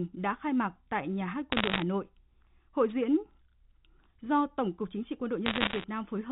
đã khai mạc tại Nhà hát Quân đội Hà Nội. Hội diễn do Tổng cục Chính trị Quân đội Nhân dân Việt Nam phối